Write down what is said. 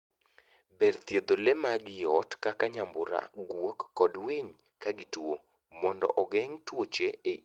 Ber thiedho lee mag ii ot, kaka nyambura, guok, kod winy ka gituo mondo ogeng' tuche ei